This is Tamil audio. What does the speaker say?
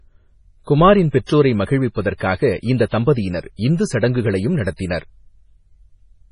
குமாரின் பெற்றோரை மகிழ்விப்பதற்காக இந்த தம்பதியினர் இந்து சடங்குகளையும் நடத்தினர்.